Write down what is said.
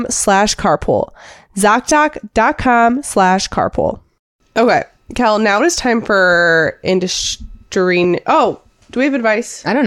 slash carpool. ZocDoc.com slash carpool. Okay, Cal, now it is time for industry. Oh, do we have advice? I don't